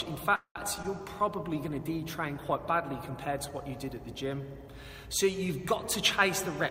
In fact, you're probably going to detrain quite badly compared to what you did at the gym. So you've got to chase the reps,